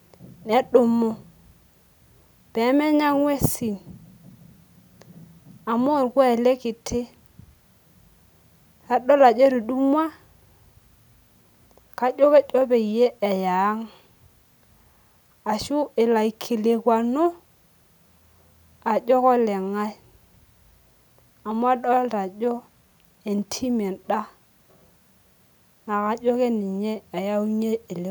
nedumu pemenya ing'uesin amu orkuo ele kiti adol ajo etudumua kajo kejo peyie eya ang ashu elo aikilikuanu ajo koleng'ae amu adolta ajo entim enda naa kajo keninye eyaunyie ele